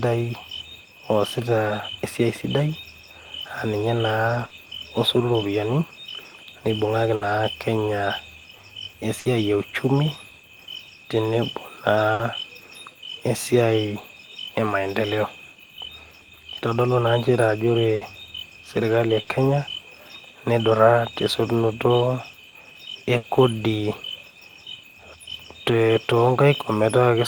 sidai oosita esiai sidai aninye naa osotu iropiyiani nebung'aki naa kenya esiai e uchumi tenebo naa esiai e maendeleo kitodolu naa nchere ajo ore sirkali e kenya naidurra tesotunoto ekodi.